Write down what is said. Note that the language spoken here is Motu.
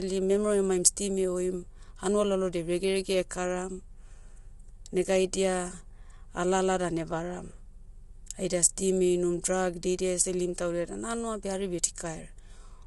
selim memero emaim steam hoim, hanua lalodiai regerege karam. Negaidia, alala dan evaram. Haida steam einum drug daidia selim taudia dan na hanua beh hari beh dikaerea.